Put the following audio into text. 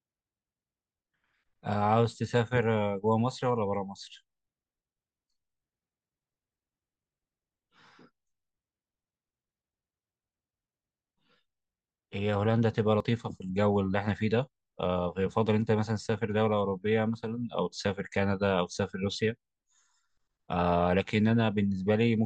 آه، عاوز تسافر آه، جوا مصر ولا برا مصر؟ هي هولندا تبقى لطيفة في الجو اللي إحنا فيه ده آه، فيفضل أنت مثلا تسافر دولة أوروبية مثلا أو تسافر كندا أو تسافر روسيا آه، لكن أنا بالنسبة لي